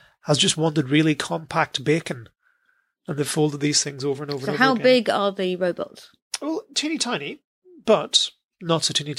has just wanted really compact bacon, and they've folded these things over and over. So, and over how again. big are the robots? Well, teeny tiny but not so teeny